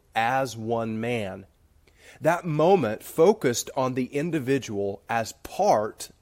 as one man. That moment focused on the individual as part